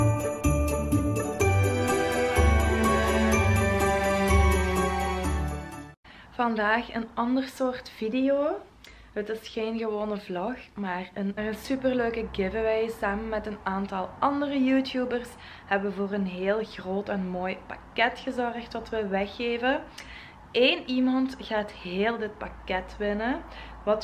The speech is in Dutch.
Vandaag een ander soort video. Het is geen gewone vlog, maar een, superleuke giveaway samen met een aantal andere YouTubers hebben we voor een heel groot en mooi pakket gezorgd dat we weggeven. Eén iemand gaat heel dit pakket winnen. Wat